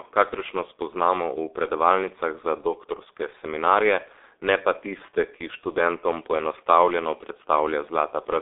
kakršno spoznamo v predavalnicah za doktorske seminarje, ne pa tiste, ki študentom poenostavljeno predstavlja zlata